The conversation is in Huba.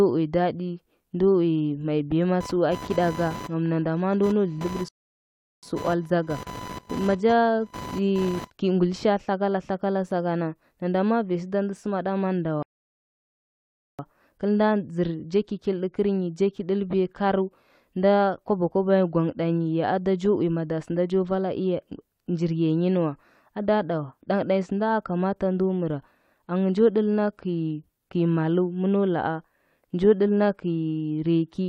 uya daɗi, ndo yi mai biyama tsu adakiɗaga ngem nanda ma ndo nau dlɚdlɚbɗɚsɚ ual ttsaga macha gi ngulishaa tlakala tlakala sagana, nanda vanya sɚda nda sɚmara manda wa, kɚlnda zɚr ja kikilɗi kɚrinyi ja ki ɗɚlbiya kari nda kwaba kwabanyi gwana ɗanyi ya ada jo uya bada sɚnda jo vala iya, njir yanyi nɚ wa ada ɗawa dang ɗanyi sɚnda kamata ndo mɚra angɚ njo ɗɚlnda kɚi malu mɚna laa njo dɚlnda kɚi reki.